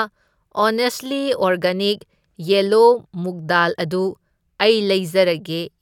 honestly organic yellow ꯃꯨꯛꯗꯥꯜ ꯑꯗꯨ ꯑꯩ ꯂꯩꯖꯔꯒꯦ